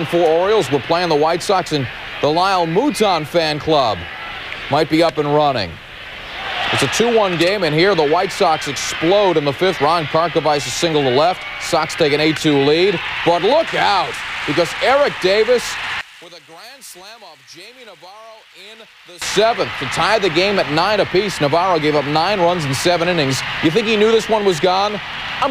and 4 Orioles were playing the White Sox and the Lyle Mouton fan club might be up and running. It's a 2-1 game, and here the White Sox explode in the fifth. Ron Karkovice a single to left. Sox take an 8-2 lead. But look out, because Eric Davis with a grand slam off Jaime Navarro in the seventh to tie the game at nine apiece. Navarro gave up nine runs in seven innings. You think he knew this one was gone? I'm